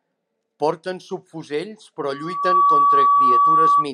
Porten subfusells però lluiten contra criatures